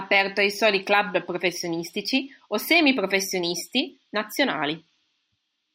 aperto ai soli club professionistici o semiprofessionisti nazionali.